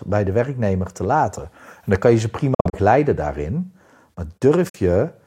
bij de werknemer te laten? En dan kan je ze prima begeleiden daarin, maar durf je